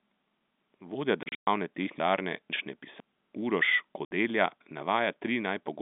Vodja državne tehnične pisarne Uroš Kodelja navaja tri